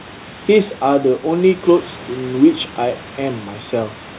his are the only clothes in which I am myself